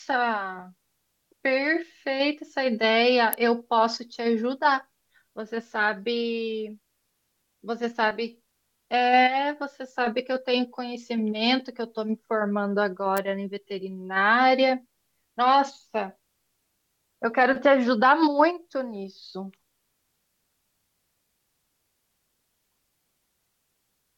perfeita essa ideia. Eu posso te ajudar. Você sabe, você sabe, é, você sabe que eu tenho conhecimento, que eu estou me formando agora em veterinária. Nossa, eu quero te ajudar muito nisso.